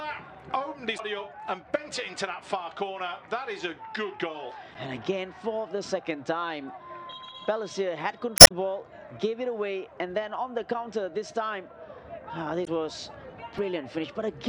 opened his body up and bent it into that far corner. That is a good goal. And again, for the second time, Balestier had control ball, gave it away, and then on the counter this time, Ah, this was brilliant finish, but